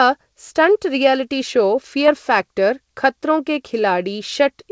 stunt reality show fear factor Khatron Ke Khiladi षट्